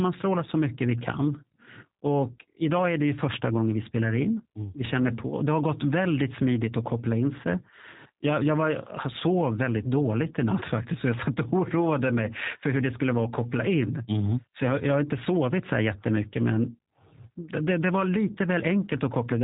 sammanstråla så mycket vi kan. Och idag är det ju första gången vi spelar in. Mm. Vi känner på. Det har gått väldigt smidigt att koppla in sig. Jag, jag, var, sov väldigt dåligt i natt faktiskt. Så jag satt och oroade mig för hur det skulle vara att koppla in. Mm. Så jag, jag, har inte sovit så här jättemycket. Men det, det, var lite väl enkelt att koppla. Det